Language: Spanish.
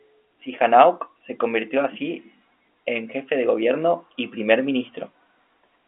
Sihanouk se convirtió así en jefe de Gobierno y primer ministro.